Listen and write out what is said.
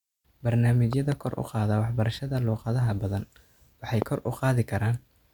Barnaamijyada kor u qaada waxbarashada luqadaha badan waxay kor u qaadi karaan